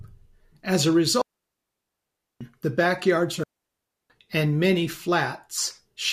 As a result the backyards are and many flats